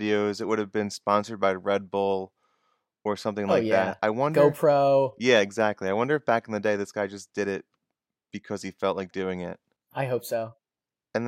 videos. It would have been sponsored by Red Bull or something oh, like yeah. that. I wonder GoPro. Yeah, exactly. I wonder if back in the day this guy just did it because he felt like doing it. I hope so. And